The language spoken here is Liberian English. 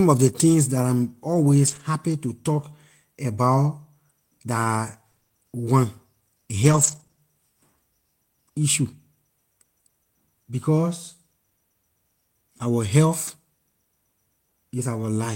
of ley things that I'm always happy to talk about dah one health issue because our health is our life.